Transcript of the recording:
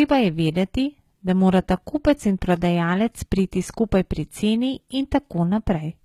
Treba je vedeti, da morata kupec in prodajalec priti skupaj pri ceni in tako naprej.